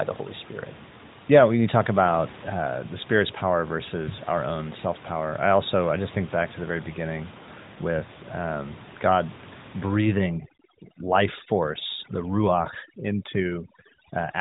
the Holy Spirit. Yeah, when you talk about uh, the Spirit's power versus our own self power, I also I just think back to the very beginning with um, God breathing life force, the ruach, into uh,